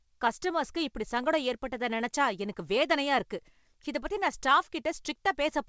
கஸ்டமர்ஸுக்கு இப்படி சங்கடம் ஏற்பட்டத நெனச்சா எனக்கு வேதனையா இருக்கு, இதப் பத்தி நான் ஸ்டாஃப் கிட்ட ஸ்ட்ரிக்டா பேசப்